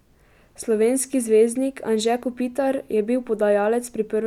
Slovenski zvezdnik Anže Kopitar je bil podajalec pri